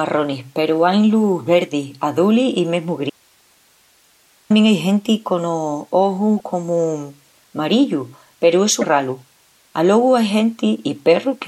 amarronis peru ain-lus verdis, azulis i mesmu grisis. tamién ai genti conos ojus comu marillus peru essu es ralu. Alogu ai genti, i perrus, que